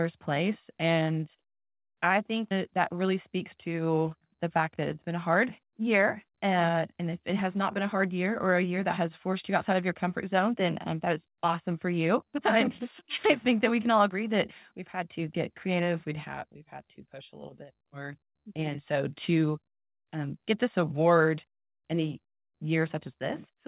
first place and i think that that really speaks to the fact that it's been a hard year uh, and if it has not been a hard year or a year that has forced you outside of your comfort zone then um, that is awesome for you i think that we can all agree that we've had to get creative we'd have we've had to push a little bit more and mm-hmm. so to um, get this award any. a year such as this